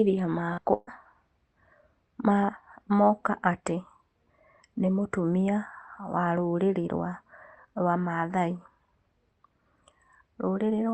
makwa moka atĩ nĩ mũtumia wa rũrĩrĩ rwa rwa mathai, rũrĩrĩ